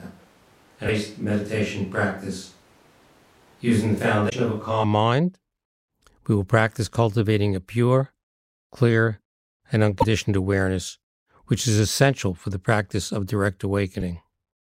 an based meditation practice. Using the foundation of a calm mind, we will practice cultivating a pure, clear, and unconditioned awareness, which is essential for the practice of direct awakening.